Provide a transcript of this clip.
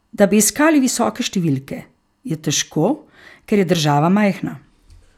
Da bi iskali visoke številke, je težko, ker je država majhna.